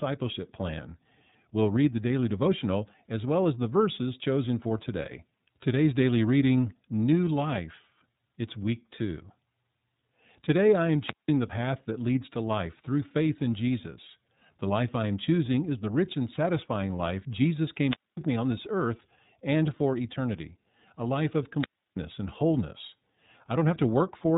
Discipleship Plan. We'll read the daily devotional as well as the verses chosen for today. Today's daily reading New Life. It's week two. Today I am choosing the path that leads to life through faith in Jesus. The life I am choosing is the rich and satisfying life Jesus came give me on this earth and for eternity, a life of completeness and wholeness I don't have to work for